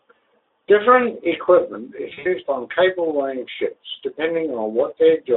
Different equipment is used on cable-laying ships depending on what their job